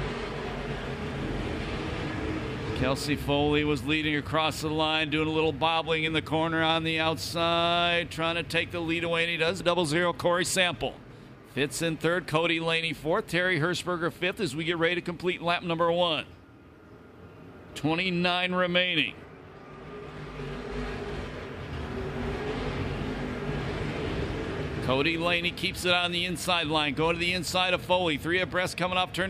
Kelsie Foley was leading across the line, doing a little bobbling in the corner on the outside, trying to take the lead away, and he does the double zero Cory Sample. Fitz in third, Cody Laney fourth, Terry Hershberger fifth as we get ready to complete lap number one. 29 remaining. Cody Laney keeps it on the inside line, going to the inside of Foley. Three abreast coming off turn